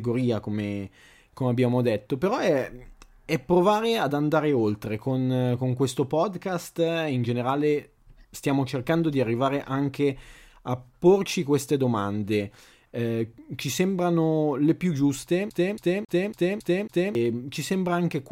categoria, come, come abbiamo detto, però è, è provare ad andare oltre con, con questo podcast, in generale stiamo cercando di arrivare anche a porci queste domande. Eh, ci sembrano le più giuste e ci sembra anche